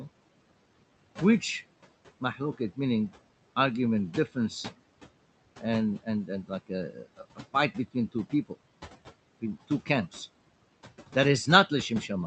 okay, which mahloket meaning argument, difference, and and and like a a fight between two people, between two camps, that is not l'shem shamayim,